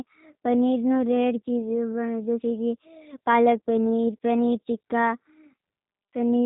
पनीरनो रेड चीजे बने जैसे की पालक पनीर पनी दूदेन धूदेन पनीर बने।